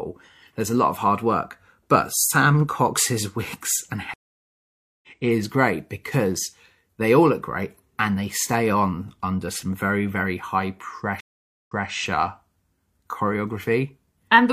There's a lot of hard work. But Sam Cox's wigs and hair is great because they all look great and they stay on under some very, very high pressure choreography. And the